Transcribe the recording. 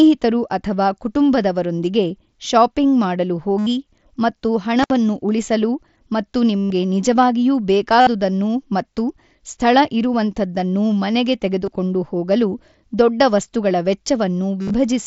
ಸ್ನೇಹಿತರು ಅಥವಾ ಕುಟುಂಬದವರೊಂದಿಗೆ ಶಾಪಿಂಗ್ ಮಾಡಲು ಹೋಗಿ ಮತ್ತು ಹಣವನ್ನು ಉಳಿಸಲು ಮತ್ತು ನಿಮಗೆ ನಿಜವಾಗಿಯೂ ಬೇಕಾದುದನ್ನು ಮತ್ತು ಸ್ಥಳ ಇರುವಂಥದ್ದನ್ನು ಮನೆಗೆ ತೆಗೆದುಕೊಂಡು ಹೋಗಲು ದೊಡ್ಡ ವಸ್ತುಗಳ ವೆಚ್ಚವನ್ನು ವಿಭಜಿಸಿ.